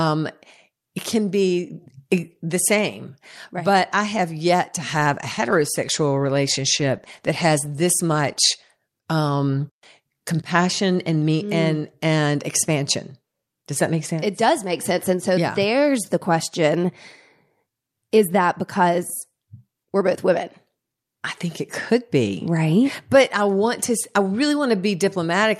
Um, it can be eh, the same. Right. But I have yet to have a heterosexual relationship that has this much um, compassion and me mm. and and expansion. Does that make sense? It does make sense. And so yeah. there's the question is that because we're both women? I think it could be. Right. But I want to, I really want to be diplomatic